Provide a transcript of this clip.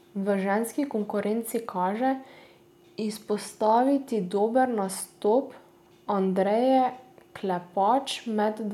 V ženski konkurenci kaže izpostaviti dober nastop Andreje Klepač med